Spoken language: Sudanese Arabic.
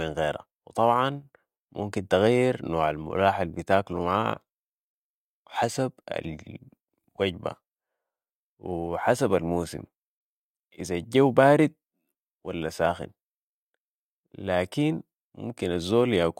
غيرها و طبعاً ممكن تغير نوع الملاح البتاكلو معاها ، حسب الوجبة أو حسب الموسم اذا الجو بارد ولا ساخن لكن ممكن الزول